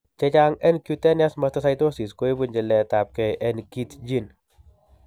Chechang en cutaneous mastocytosis koibu nyiletabgei en KIT gene